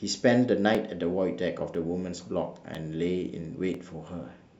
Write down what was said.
spent the night at the void deck of the woman's block and lay in wait for her